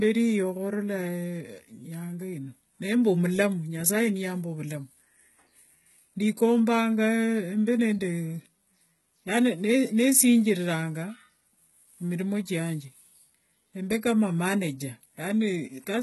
imberiyo ohurula nyangino, nimba omulamu nyasaye naamba ovulamu, ndekombanga mbe nende yaaani nesinjiriranga emirimo chiange, embe kama manager, yaani ikasi